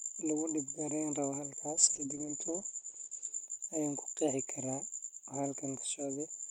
lagu dipgareyn rabo halkas ayan kuqeexi kara wa halkan kasocdo